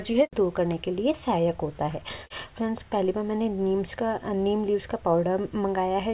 है दूर करने के लिए सहायक होता है फ्रेंड्स पहली बार मैंने नीम्स का नीम लीव्स का पाउडर मंगाया है